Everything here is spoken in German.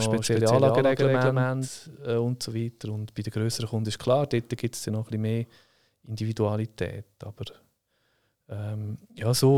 noch spezielle Anlagereglemente äh, und so weiter. Und bei den größeren Kunden ist klar, dort gibt es dann noch ein bisschen mehr Individualität. Aber ähm, ja, so